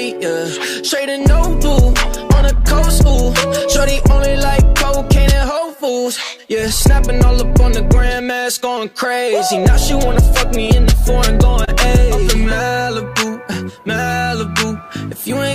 yeah. Straight to no boo, on the coast, ooh. Shorty only like cocaine and hoe fools, yeah. Snapping all up on the grandmas, going crazy. Now she wanna fuck me in the foreign, going hey. Up in Malibu, Malibu. If you ain't